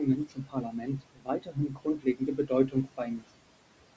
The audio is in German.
zum Parlament weiterhin grundlegende Bedeutung beimessen.